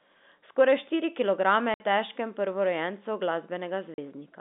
V skoraj štiri kilograme težkem prvorojencu glasbenega zvezdnika.